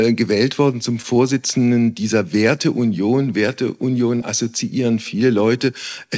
gewählt worden zum Vorsitzenden dieser Werteunion. Werteunion assoziieren viele Leute. Es